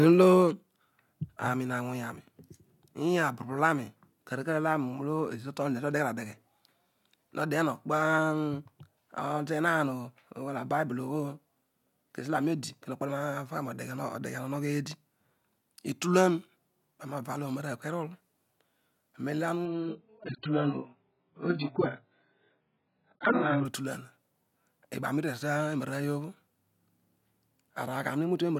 lo aani haisohg ani iyahauruu boloh ani kezo utuan hodeghe radeghe, hodeghe okpa tenaan obo ughi abebho obho oh, kesi kesiolo ani ode kinokpolo aani navagha nodeghian ohogho eedi etulan bhani hava nasho oonarooy obho kerool, nan lo etula obho odikua, ana hani otulah ibagha ni iruedio eni terhon aorooy obho bho araar gham hebute